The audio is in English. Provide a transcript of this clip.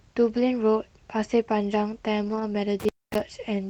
Dublin Road Pasir Panjang Tamil Methodist Church and